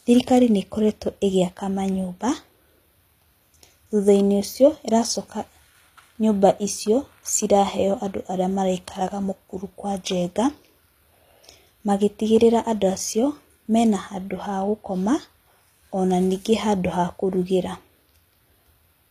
Thirikari niikoretwo igiaka manyumba, thutha-ini ucio iracoka nyumba icio ciraheo andu aria maraikara mukuru kwa jenga, magitigirira andu acio mena handu ha gukoma ona ningi handu ha kurugira.